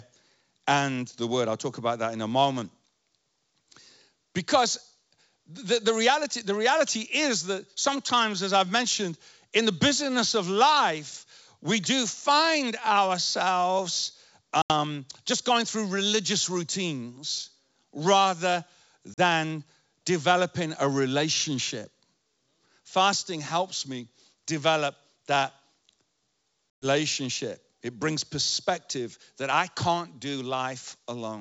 and the word. I'll talk about that in a moment. Because the, the, reality, the reality is that sometimes, as I've mentioned, in the busyness of life, we do find ourselves um, just going through religious routines rather than developing a relationship. Fasting helps me develop that relationship. It brings perspective that I can't do life alone.